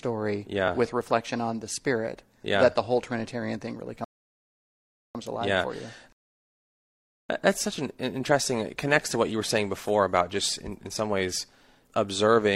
story yeah. with reflection on the Spirit yeah. that the whole Trinitarian thing really comes alive yeah. for you. That's such an interesting. It connects to what you were saying before about just in, in some ways observing